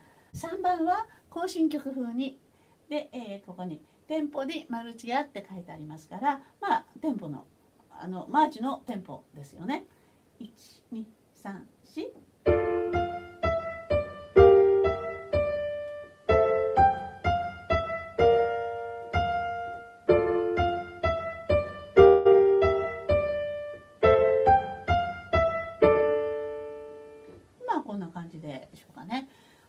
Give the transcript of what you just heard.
3番は行進曲風にで、えー、ここに「テンポにマルチア」って書いてありますからまあテンポのあのマーチのテンポですよね。1 2 3